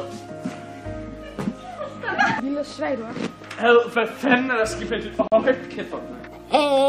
Lille svag, du er. hvad fanden er der sket med dit øje? Kæft, Hey,